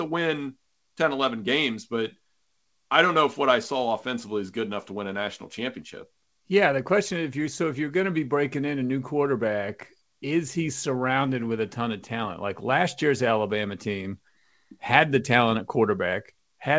to win 10, 11 games, but I don't know if what I saw offensively is good enough to win a national championship. Yeah, the question if you so if you're going to be breaking in a new quarterback, is he surrounded with a ton of talent? Like last year's Alabama team had the talent at quarterback, had